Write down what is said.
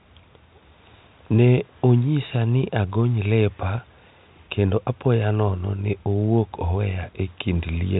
Ne onyisa ni agony lepa kendo apoya nono ne owuok oweya e kind